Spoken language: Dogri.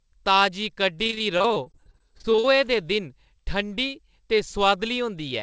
ताजी कड्ढी दी रौह् सोहे दे दिन ठंडी ते सोआदली होंदी